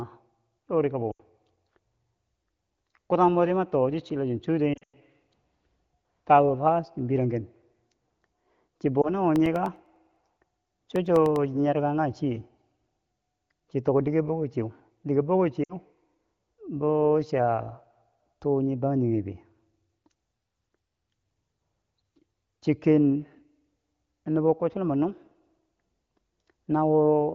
yorikabo kutanbodiri mato chi choten ye fabu boufa chi berangken chibou nawo nyenka cho chwo nyi yarkan kanghe chiye chi tokdiker boukichiye bou chia too nyii bangjinghebe chi ken nubo kwob chilombo nung nawo